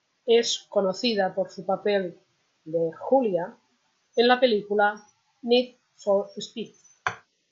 Es conocida por su papel de Julia en la película "Need for Speed".